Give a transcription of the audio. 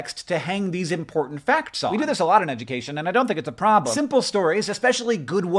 to hang these important important facts on. We do this a lot in education, and I don't think it's a problem. Simple stories, especially good